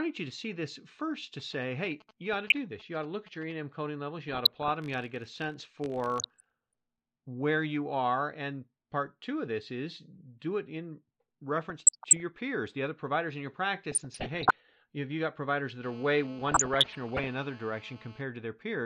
wanted you to see this first to say, hey, you ought to do this. You ought to look at your E&M coding levels. You ought to plot them. You ought to get a sense for where you are. And part two of this is do it in reference to your peers, the other providers in your practice, and say, hey, if you got providers that are way one direction or way another direction compared to their peers,